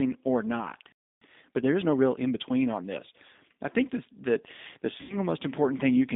or not. But there is no real in between on this. I think that, that the single most important thing you can